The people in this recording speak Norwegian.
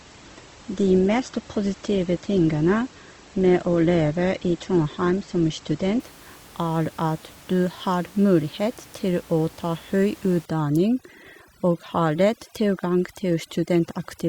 De mest positive tingene med å leve i Trondheim som student, er at du har mulighet til å ta høy utdanning og har lett tilgang til studentaktiviteter.